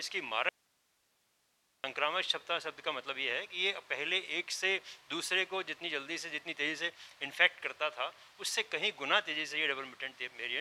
इसकी मारक संक्रामक क्षमता शब्द का मतलब ये है कि ये पहले एक से दूसरे को जितनी जल्दी से जितनी तेज़ी से इन्फेक्ट करता था उससे कहीं गुना तेज़ी से ये डबल म्यूटेंट